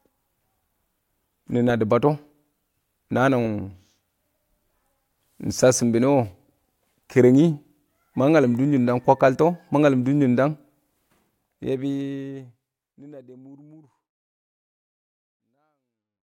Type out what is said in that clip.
Nɪ nab dɪ batɔ naan nɪn shasshɪm bɪ nɪ wɔ. Kɛrɛngɪ ma ngalɪm dʊn shɪn dang, kwakaltɔ ma ngalɪm dʊnshɪn dang bɪ nɪ nabde mʊr mʊr naan